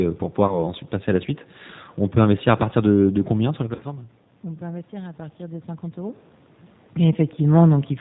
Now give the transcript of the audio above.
pour pouvoir ensuite passer à la suite. On peut investir à partir de, de combien sur la plateforme On peut investir à partir de 50 euros. Et effectivement, donc il